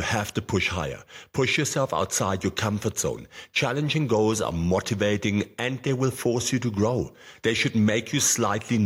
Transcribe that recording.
have to push higher. Push yourself outside your comfort zone. Challenging goals are motivating and they will force you to grow. They should make you slightly